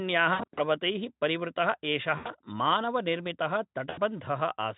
पर्वतैः परिवृतः एषः मानवनिर्मितः तटबन्धः आसीत्